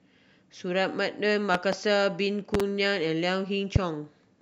Markasan Ngan and Lien Hing Chow